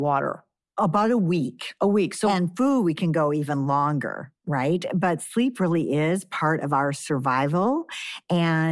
water? about a week. A week. So and food we can go even longer, right? But sleep really is part of our survival and